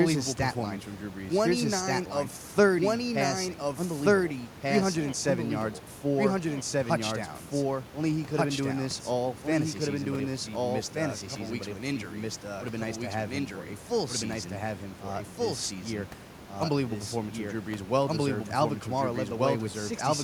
Unbelievable performance from Drew Brees. Here's his stat line 29 of 30 passing. Unbelievable. 307 yards, four touchdowns. Only he could have been doing this all fantasy season, but if he missed a couple of weeks with an injury, would have been nice to have him for a full season uh, this year. Unbelievable performance from Drew Brees, well deserved. Alvin